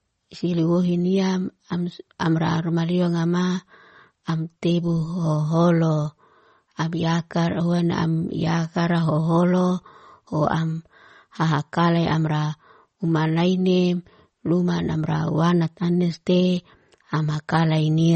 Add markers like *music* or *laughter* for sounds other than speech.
Iluwohi niam am su *hesitation* amra ruma lianga ma, am tebu hoho loy. Abyakar hona am yakara ho'holo, ho am hahakalaye amra uma nainim luman namra wanataneste hamakalay